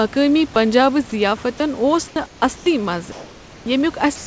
مقٲمی پنجٲبی ضیافتن اوس نہٕ اصلی مزٕ ، ییمِیُک اسہِ